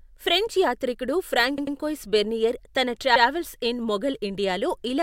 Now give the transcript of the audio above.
French యాత్రికుడు François Bernier తన travels in Mughal ఇండియాలో ఇలా